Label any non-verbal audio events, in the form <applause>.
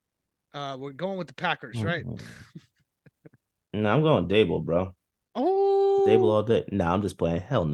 Uh, we're going with the Packers, right? Mm-hmm. <laughs> no, I'm going Daboll, bro. Oh, Daboll all day. No, I'm just playing. Hell